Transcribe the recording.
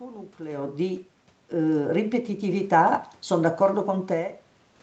tuo nucleo di eh, ripetitività, sono d'accordo con te,